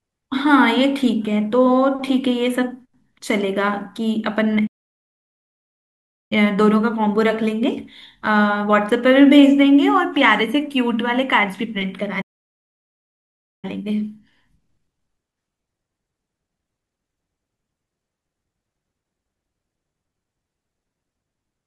हाँ ये ठीक है तो ठीक है ये सब चलेगा कि अपन अ, दोनों का कॉम्बो रख लेंगे व्हाट्सएप पर भी भेज देंगे और प्यारे से क्यूट वाले कार्ड्स भी प्रिंट करा लेंगे